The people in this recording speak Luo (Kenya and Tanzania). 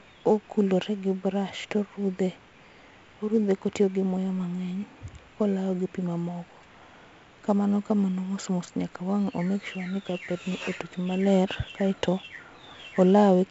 okulore gi [cs[brush, to orudhe. Orudhe kotiyo gi muya mangény, kolawo gi pi mamoko. Kamano kamano mos mos nyaka wang' o make sure ni carpetni otuch maler. Kaeto olawe